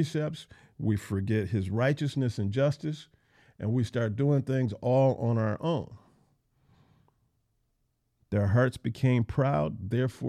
precepts we forget his righteousness and justice, and we start doing things all on our own. Their hearts became proud, therefore